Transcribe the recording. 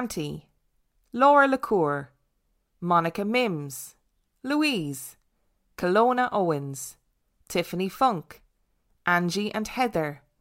Ganti, Laura LaCour, Monica Mims, Louise, Kelowna Owens, Tiffany Funk, Angie and Heather,